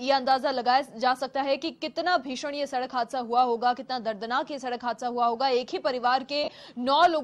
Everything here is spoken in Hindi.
यह अंदाजा लगाया जा सकता है कि कितना भीषण यह सड़क हादसा हुआ होगा कितना दर्दनाक ये सड़क हादसा हुआ होगा एक ही परिवार के नौ